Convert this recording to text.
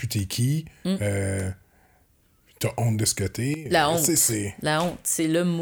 plus t'es qui. Mm. Euh, t'as honte de ce côté. La honte. C'est... La honte, c'est le mot.